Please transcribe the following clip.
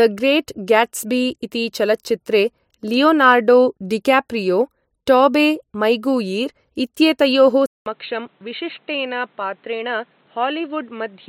great Gatsby इति चलच्चित्रे, Leonardo DiCaprio, Tobey Maguire इत्येतयोः समक्षं विशिष्टेन पात्रेण हालीवुड् मध्ये